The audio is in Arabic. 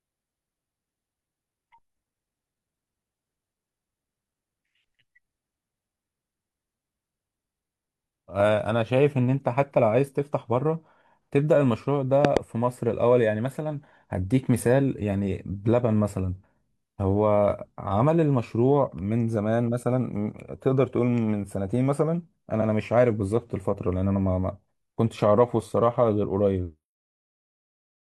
آه، انا شايف ان انت حتى لو عايز تفتح بره تبدأ المشروع ده في مصر الاول يعني مثلا هديك مثال يعني بلبن مثلا هو عمل المشروع من زمان مثلا م- تقدر تقول من سنتين مثلا انا مش عارف بالظبط الفتره لان انا ما, ما كنتش اعرفه الصراحه غير قريب